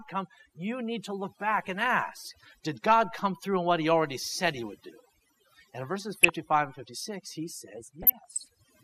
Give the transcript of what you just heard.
outcome, you need to look back and ask Did God come through on what He already said He would do? And in verses 55 and 56, He says, Yes.